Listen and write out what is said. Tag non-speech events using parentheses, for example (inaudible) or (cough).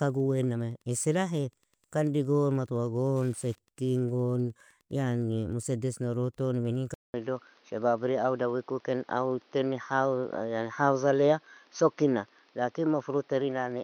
gua iname, in silaahi kandigu, matuagon, sekkin gon, yani Musaddess norod ton, minin karamido, shebaabri aw dawi ku ken aw ten (hesitation) hafzaleya sokina. Laki mafrud terinani